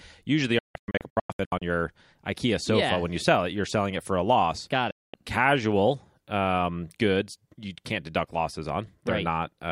usually aren't gonna make a profit on your IKEA sofa Yeah. when you sell it. You're selling it for a loss. Got Casual um, goods you can't deduct losses on; they're Right. not